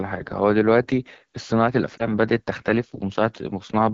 على حاجة هو دلوقتي صناعة الأفلام بدأت تختلف ومصنعة وصناعة